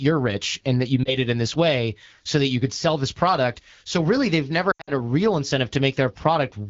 you're rich and that you made it in this way so that you could sell this product. So really, they've never had a real incentive to make their product